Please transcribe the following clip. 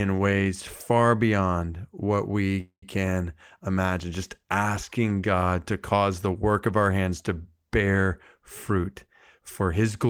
in ways far beyond what we can imagine. Just asking God to cause the work of our hands to bear fruit for his